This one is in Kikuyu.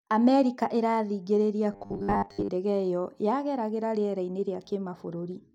Amerika ĩrathing'ĩrĩria kuga atĩ ndege ĩyo yageragĩra rĩerainĩ rĩa kĩmabũrũri.